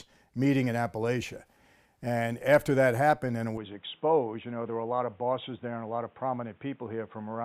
meeting in Apalachin. And after that happened and it was exposed, you know, there were a lot of bosses there and a lot of prominent people here from around